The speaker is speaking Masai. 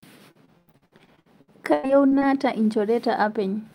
Kayieu naata lnjoreta apeny